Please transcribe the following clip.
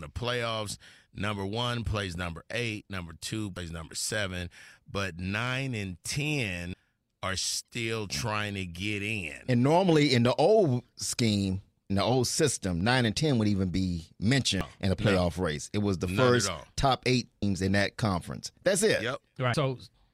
the playoffs, number one plays number eight, number two plays number seven, but nine and ten are still trying to get in. And normally in the old scheme, in the old system, nine and ten would even be mentioned in a playoff no. race. It was the Not first top eight teams in that conference. That's it. Yep. Right. So